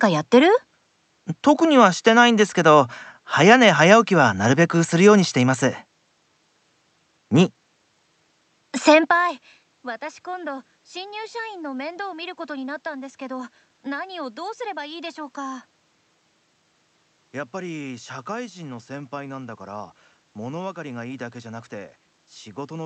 かやってる特にはしてないんですけど早寝早起きはなるべくするようにしています2先輩私今度新入社員の面倒を見ることになったんですけど何をどうすればいいでしょうかやっぱり社会人の先輩なんだから物分かりがいいだけじゃなくて仕事の